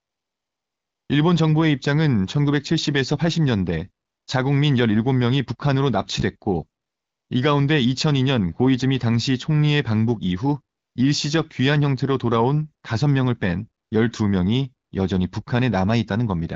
일본 정부의 입장은 1970에서 80년대 자국민 17명이 북한으로 납치됐고 이 가운데 2002년 고이즈미 당시 총리의 방북 이후 일시적 귀환 형태로 돌아온 5명을 뺀 12명이 여전히 북한에 남아 있다는 겁니다.